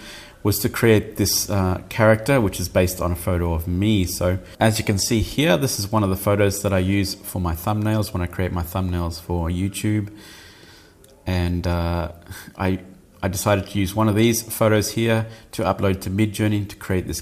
was to create this uh, character, which is based on a photo of me. So as you can see here, this is one of the photos that I use for my thumbnails when I create my thumbnails for YouTube. And uh, I, I decided to use one of these photos here to upload to Midjourney to create this